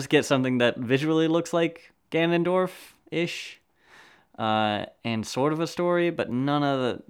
get something that visually looks like Ganondorf ish uh, and sort of a story, but none of the,